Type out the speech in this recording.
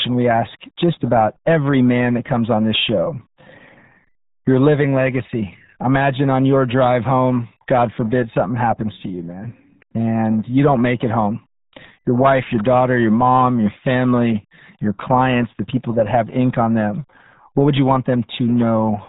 we ask just about every man that comes on this show your living legacy. Imagine on your drive home, God forbid something happens to you, man, and you don't make it home your wife, your daughter, your mom, your family, your clients, the people that have ink on them, what would you want them to know